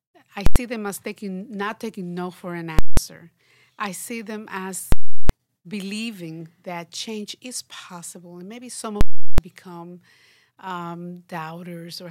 I see them as taking not taking no for an answer. I see them as believing that change is possible, and maybe some of become um, doubters or